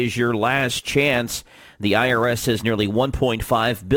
is your last chance. The IRS has nearly $1.5